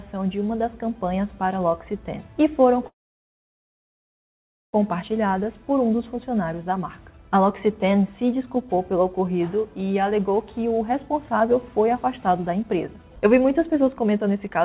de uma das campanhas para L'Occitane, e foram compartilhadas por um dos funcionários da marca. A L'Occitane se desculpou pelo ocorrido e alegou que o responsável foi afastado da empresa. Eu vi muitas pessoas comentando nesse caso